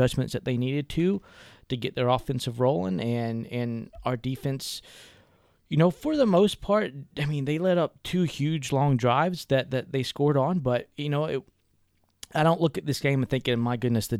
adjustments that they needed to to get their offensive rolling, and and our defense. You know, for the most part, I mean, they let up two huge long drives that that they scored on, but you know, it I don't look at this game and thinking, my goodness, the